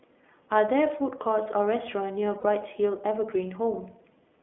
Are There Food Courts Or restaurants near Bright Hill Evergreen Home